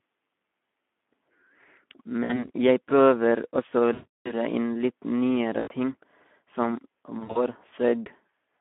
jeg prøver også å inn litt nyere ting, som "Vårsøg".